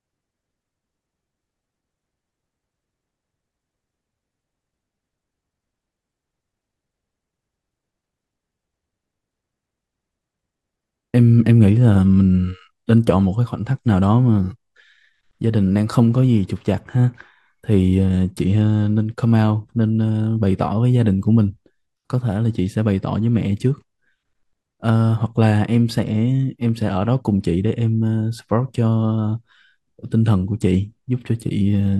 em em nghĩ là mình nên chọn một cái khoảnh khắc nào đó mà gia đình đang không có gì trục trặc ha thì ờ, chị ờ, nên come out nên ờ, bày tỏ với gia đình của mình có thể là chị sẽ bày tỏ với mẹ trước Ờ, hoặc là em sẽ em sẽ ở đó cùng chị để em ờ, support cho tinh thần của chị giúp cho chị ờ,